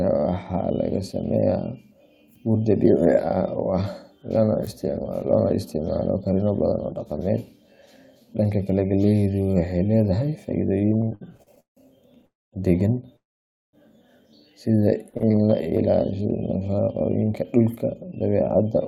ah waxaa laga sameeyaa bur si dabiici ah u ah, loona isticmaalo karinno badan oo dhaqameed. Dhanka kale, galleydu waxay leedahay faa’iidooyin deegaan sida in ay ilaaliso nafaqooyinka dhulka, dabeecadda